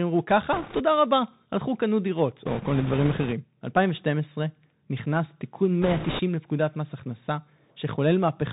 אמרו ככה, תודה רבה, הלכו קנו דירות, או כל מיני דברים אחרים. 2012 נכנס תיקון 190 לפקודת מס הכנסה, שחולל מהפכה